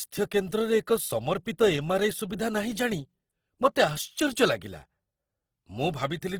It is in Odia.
ସ୍ୱାସ୍ଥ୍ୟକେନ୍ଦ୍ରରେ ଏକ ସମର୍ପିତ ଏମ୍.ଆର୍.ଆଇ. ସୁବିଧା ନାହିଁ ଜାଣି ମୋତେ ଆଶ୍ଚର୍ଯ୍ୟ ଲାଗିଲା। ମୁଁ ଭାବିଥିଲି